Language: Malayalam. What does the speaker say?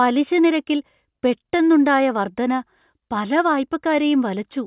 പലിശ നിരക്കിൽ പെട്ടെന്നുണ്ടായ വർധന പല വായ്പക്കാരെയും വലച്ചു.